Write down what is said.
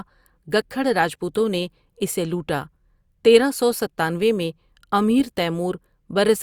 گکھڑ راجپوتوں نے اسے لوٹا تیرہ سو ستانوے میں امیر تیمور برصغیر